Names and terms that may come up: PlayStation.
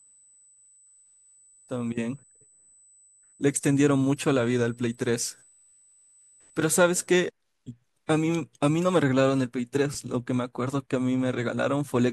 también. Le extendieron mucho la vida al Play tres Pero ¿sabes qué? A mí, a mí no me regalaron el Play tres Lo que me acuerdo que a mí me regalaron fue el